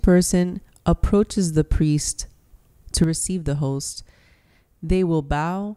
person approaches the priest to receive the host, they will bow